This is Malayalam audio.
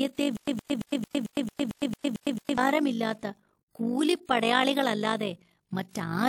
വികാരമില്ലാത്ത കൂലിപ്പടയാളികളല്ലാതെ മറ്റാരുമല്ല.